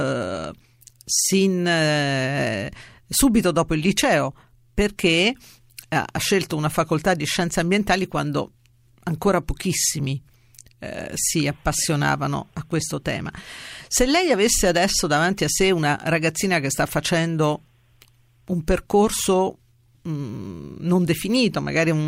eh, sin, eh, subito dopo il liceo, perché eh, ha scelto una facoltà di scienze ambientali quando ancora pochissimi eh, si appassionavano a questo tema. Se lei avesse adesso davanti a sé una ragazzina che sta facendo un percorso Mm, non definito, magari un